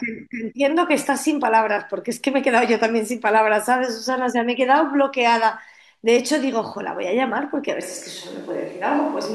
te, te entiendo que estás sin palabras, porque es que me he quedado yo también sin palabras, ¿sabes, Susana? O sea, me he quedado bloqueada. De hecho, digo, ojo, la voy a llamar porque a ver si es que solo me puede decir algo. Pues